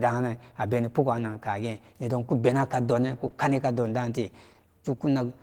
yirida ipoogan kage nedon kubena karen kokanika donate kokunag